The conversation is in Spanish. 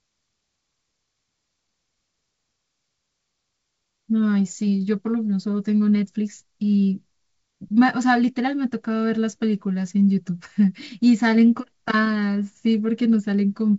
Ay, sí, yo por lo menos solo tengo Netflix y, ma- o sea, literal me ha tocado ver las películas en YouTube. Y salen cortadas, sí, porque no salen